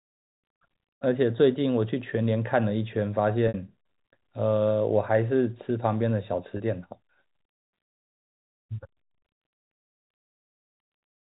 而且最近我去全联看了一圈，发现，呃，我还是吃旁边的小吃店好。